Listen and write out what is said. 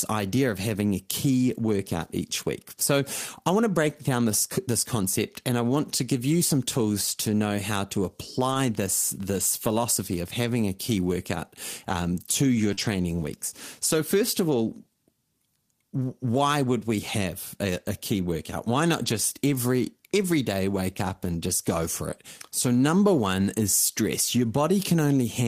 idea of having a key workout each week. So, I want to break down this this concept, and I want to give you some tools to know how to apply this this philosophy of having a key workout um, to your training weeks. So, first of all, why would we have a, a, key workout? Why not just every every day wake up and just go for it. So, number one is stress. Your body can only